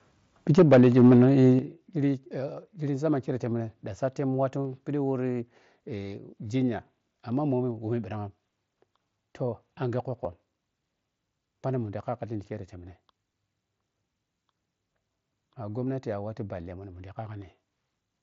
bhikye ɓhallighe mun eh jirgin sama khirei mine ɗan satemun ti phiɗi wɔr eh jinya amma a mɔmun ɗam toh anghaa kwukka phanang mun da kyacho kere temine ma gommati a wattuh bhallemun mu ɗhika ni.